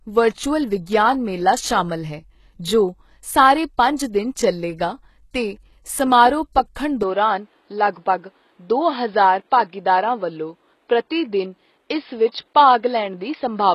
virtual ਵਿਗਿਆਨ ਮੇਲਾ ਸ਼ਾਮਲ ਹੈ, ਜੋ ਸਾਰੇ ਪੰਜ ਦਿਨ ਚੱਲੇਗਾ ਤੇ ਸਮਾਰੋਹ ਭਖਣ ਦੌਰਾਨ ਲਗਭਗ 2ਹਜ਼ਾਰ ਭਾਗੀਦਾਰਾਂ ਵੱਲੋਂ ਪ੍ਰਤੀ ਦਿਨ ਇਸ ਵਿੱਚ ਭਾਗ ਲੈਣ ਦੀ ਸੰਭਾਵਨਾ